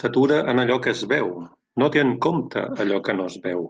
s'atura en allò que es veu, no té en compte allò que no es veu.